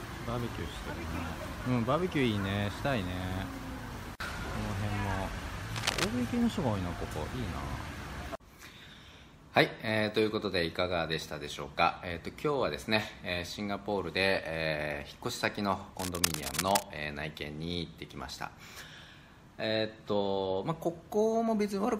欧米系の人が多いなここいいなはい、えー、ということでいかがでしたでしょうか、えーと、今日はですね、えー、シンガポールで、えー、引っ越し先のコンドミニアムの、え内見に行ってきました。えー、っとまあ、ここも別に悪